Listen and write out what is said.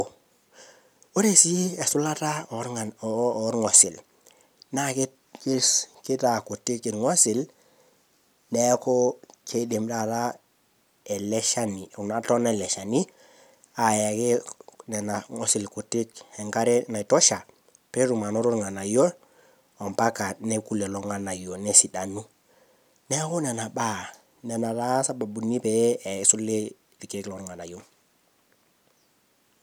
oore sii esulata oo ilng'osil naa kitaa kutik ilng'osil , neeku kidim taata kulo ng'osil enkare naitosha pee etum anoto ilng'anayio ore lelo ng'anayio nesidanu, neeku nena baa nena taa isababuni pee edung'i ilng'osil.